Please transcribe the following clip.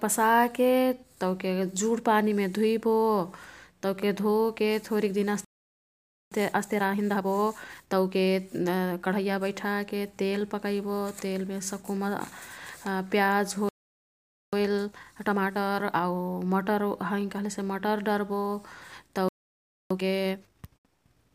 पसाके तौके जुड पानीमे धुइबो। तौके धोके थोरिदेर अस्ते अस्ते रहिन् दह्बो तौके कढईया बैठाके तेल पकैबो। तेलमे सक्कु प्याज होइल टमाटर आऊ मटर है कह्लेसे मटर डर्बो। तौके